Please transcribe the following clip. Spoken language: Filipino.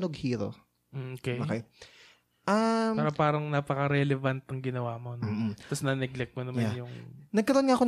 hero. Mm, okay. okay. Um, Para parang napaka-relevant ng ginawa mo. No? Mm-hmm. Tapos na-neglect mo naman yeah. yung... Nagkaroon nga ako